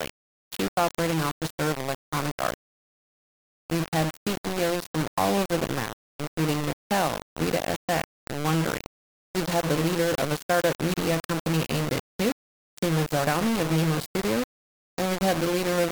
Chief Operating Officer of Electronic Arts. We've had CEOs from all over the map, including Mattel, Weta FX, and Wondery. We've had the leader of a startup media company aimed at kids, Seema Zargami of Mimo Studios, and we've had the leader of